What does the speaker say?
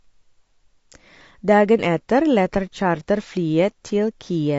Dagen etter letter charterflyet til Kiev.